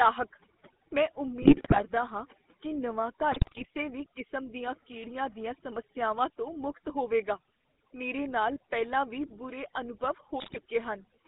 ਗ੍ਰਾਹਕ, "ਮੈਂ ਉਮੀਦ ਕਰਦਾ ਹਾਂ ਕੀ ਨਵਾਂ ਘਰ ਕਿਸੇ ਵੀ ਕਿਸਮ ਦੀਆਂ ਕੀੜੀਆਂ ਦੀਆਂ ਸਮੱਸਿਆਵਾਂ ਤੋਂ ਮੁਕਤ ਹੋਵੇਗਾ, ਮੇਰੇ ਨਾਲ ਪਹਿਲਾਂ ਵੀ ਬੁਰੇ ਅਨੁਭਵ ਹੋ ਚੁੱਕੇ ਹਨ"